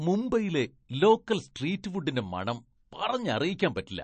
മുംബൈയിലെ local street ഫുഡിന്റെ മണം പറഞ്ഞറിയിക്കാൻ പറ്റില്ല .